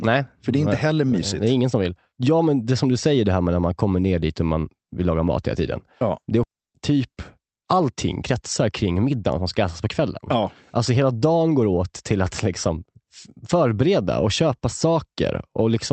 Nej. För det är inte Nej. heller mysigt. Det är ingen som vill. Ja, men det som du säger, det här med när man kommer ner dit och man vill laga mat hela tiden. Ja. Det är typ allting kretsar kring middagen som ska ätas på kvällen. Ja. Alltså hela dagen går åt till att liksom förbereda och köpa saker och liksom